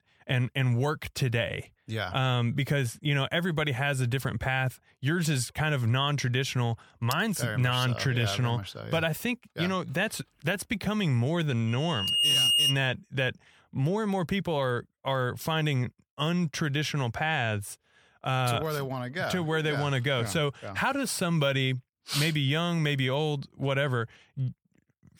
and and work today yeah. Um, because you know everybody has a different path. Yours is kind of non-traditional. Mine's very non-traditional. So. Yeah, so, yeah. But I think yeah. you know that's that's becoming more the norm in in that that more and more people are are finding untraditional paths uh, to where they want to go. To where they want to go. So how does somebody, maybe young, maybe old, whatever,